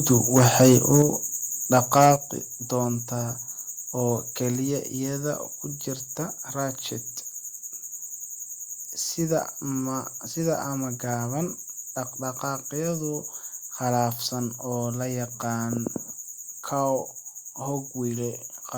waxay u dhaqaaqi doontaa oo kaliya iyada oo ku jirta ratchet sida ama gaaban, dhaqdhaqaaqyo qalafsan oo loo yaqaan "cogwheel"